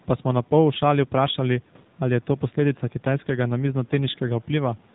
Pa smo napol v šali vprašali, ali je to posledica kitajskega namiznoteniškega vpliva?